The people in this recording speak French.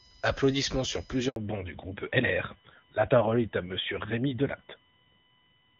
(Applaudissements sur plusieurs bancs du groupe LR.) La parole est à Monsieur Rémi Delatte.